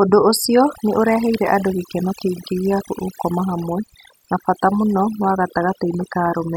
Ũndũ ũcio nĩ ũreheire andũ gĩkeno kĩingi gĩa gũkoma hamwe, na bata mũno wa gatagatĩinĩ ka arũme.